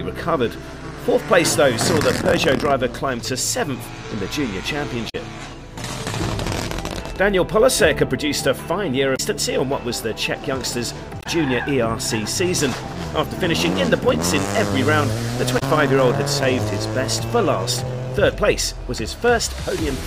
recovered. Fourth place though saw the Peugeot driver climb to seventh in the Junior Championship. Daniel Polasek produced a fine year consistency on what was the Czech youngster's junior ERC season. After finishing in the points in every round, the 25-year-old had saved his best for last. Third place was his first podium